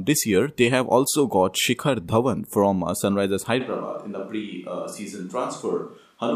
this year they have also got Shikhar Dhawan from uh, Sunrisers Hyderabad in the pre-season transfer.